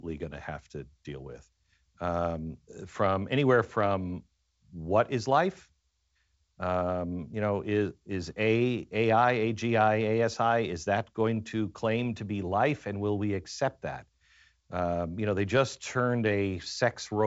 going to have to deal with. Um, from anywhere from what is life um, you know, is is a AI, AGI, ASI? Is that going to claim to be life, and will we accept that? Um, you know, they just turned a sex